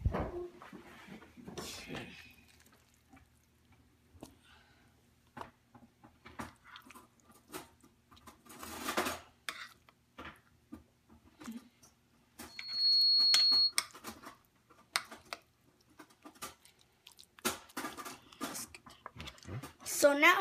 So now,